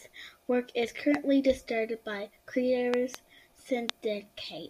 work is currently distributed by Creators Syndicate.